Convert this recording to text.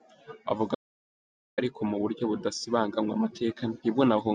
Avuga ariko mu buryo budasibanganya amateka, ntibunahubanganye